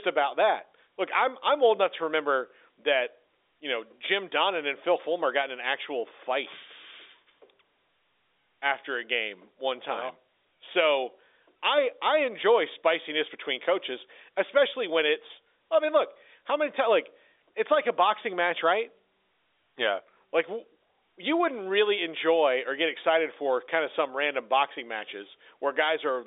about that. Look, I'm I'm old enough to remember that you know Jim Donnan and Phil Fulmer got in an actual fight after a game one uh-huh. time. So I I enjoy spiciness between coaches, especially when it's I mean, look, how many times like it's like a boxing match, right? Yeah. Like w- you wouldn't really enjoy or get excited for kind of some random boxing matches where guys are